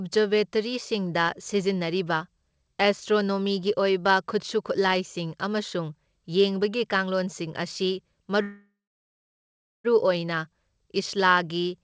ꯑꯣꯕꯖꯔꯕꯦꯇꯔꯤꯁꯤꯡꯗ ꯁꯤꯖꯤꯟꯅꯔꯤꯕ ꯑꯦꯁꯇ꯭ꯔꯣꯅꯣꯃꯤꯒꯤ ꯑꯣꯏꯕ ꯈꯨꯠꯁꯨ ꯈꯨꯠꯂꯥꯏꯁꯤꯡ ꯑꯃꯁꯨꯡ ꯌꯦꯡꯕꯒꯤ ꯀꯥꯡꯂꯣꯟꯁꯤꯡ ꯑꯁꯤ ꯃꯔꯨꯑꯣꯏꯅ ꯏꯁꯂꯥꯒꯤ